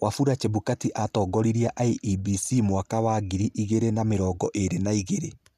Wafula Chebukati atongoririe IEBC mwaka wa ngiri igĩrĩ na mĩrongo ĩrĩ na igĩrĩ.